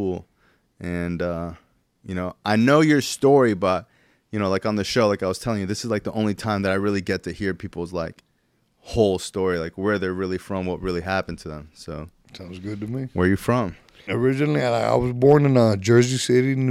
and uh, you know, I know your story, but you know, like on the show, like I was telling you, this is like the only time that I really get to hear people's like whole story, like where they're really from, what really happened to them. So sounds good to me. Where are you from? Originally, I, I was born in uh, Jersey City, New